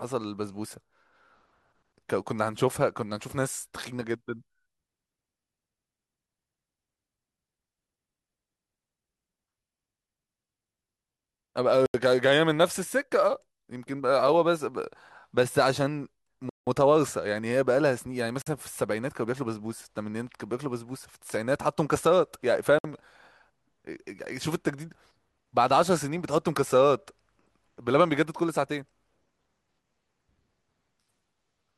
حصل للبسبوسه ك- كنا هنشوفها كنا هنشوف ناس تخينه جدا أبقى جا- جايه من نفس السكه اه يمكن بقى هو بس ب- بس عشان متوارثه يعني هي بقى لها سنين يعني مثلا في السبعينات كانوا بياكلوا بسبوسه في الثمانينات كانوا بياكلوا بسبوسه في التسعينات حطوا مكسرات يعني فاهم يعني شوف التجديد بعد 10 سنين بتحط مكسرات بلبن بيجدد كل ساعتين